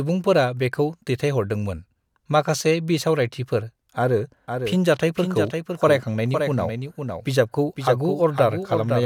सुबुंफोरा बेखौ दैथायहरदोंमोन माखासे बिसावरायथिफोर आरो फिनजाथायफोरखौ फरायखांनायनि उनाव बिजाबखौ आगु-अर्डार खालामनायाव